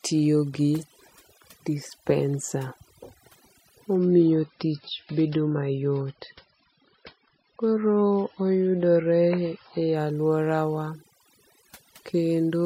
tiyo gi dispenser. Omiyo tich bedo mayot. Koro oyudore e aluora wa kendo